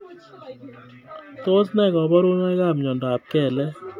Tos ne koboruneikab mnyondob kelek